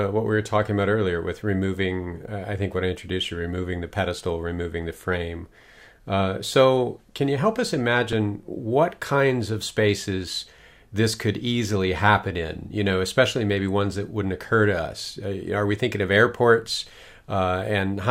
what we were talking about earlier with removing. Uh, I think what I introduced you, removing the pedestal, removing the frame. Uh, so, can you help us imagine what kinds of spaces this could easily happen in? You know, especially maybe ones that wouldn't occur to us. Uh, are we thinking of airports? uh, and